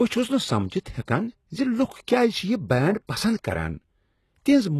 چھس نہٕ سمجتھ ہیکاان زِ لکھ کیازِ چھ یہ بینڈ پسند کران۔ تہنٛز